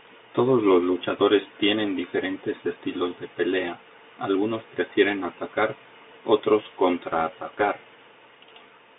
Todos los luchadores tienen diferentes estilos de pelea, algunos prefieren atacar, otros contraatacar.